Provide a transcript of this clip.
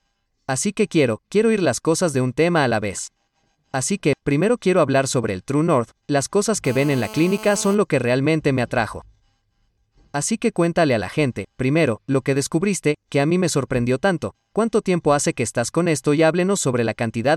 Así que quiero, quiero ir las cosas de un tema a la vez. Así que, primero quiero hablar sobre el True North, las cosas que ven en la clínica son lo que realmente me atrajo. Así que cuéntale a la gente, primero, lo que descubriste, que a mí me sorprendió tanto, cuánto tiempo hace que estás con esto y háblenos sobre la cantidad